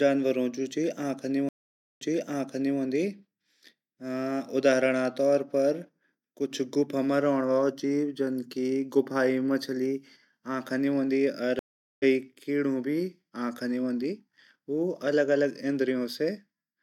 जानवरों की आंखा नी हूंदी उदाहरण तौर पर कुछ गुफा मा रैंण वला छन गुफाएं मछली आंखा नी हूंदी कई कीडो भी आंखा नी हूदी उ अलग अलग इंद्रियों से